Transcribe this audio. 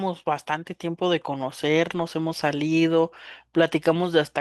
bastante tiempo de conocernos, hemos salido, platicamos de hasta